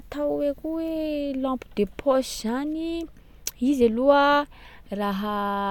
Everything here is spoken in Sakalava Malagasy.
atao hoe koa hoe lampe de poche zany, izy aloha raha